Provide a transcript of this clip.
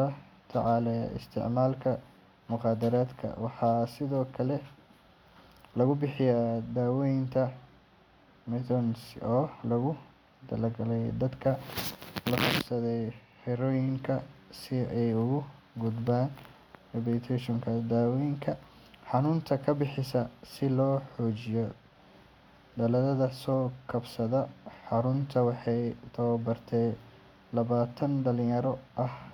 la tacaalaya isticmaalka mukhaadaraadka. Waxaa sidoo kale lagu bixiyaa daaweynta methadone oo loogu talagalay dadka la qabsaday heroin-ka, si ay uga gudbaan rabitaanka daroogada iyo xanuunka ka bixitaanka. Si loo xoojiyo dadaallada soo-kabashada, xaruntu waxay tababartay labaatan dhalinyaro ah.